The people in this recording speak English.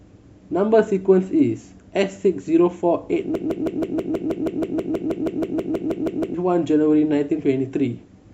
number sequence is S six zero four eight nine one January nineteen twenty three